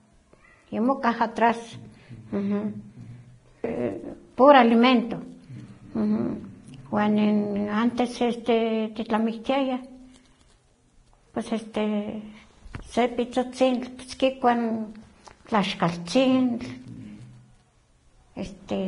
yimokah atrás, puro alimento wan nin antes titlamiktiaya pues este se pitzotzintl pues kikua n tlaxkaltzintli, este